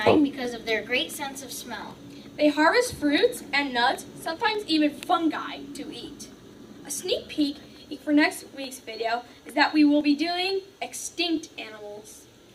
night oh. because of their great sense of smell. They harvest fruits and nuts, sometimes even fungi, to eat. A sneak peek for next week's video is that we will be doing extinct animals.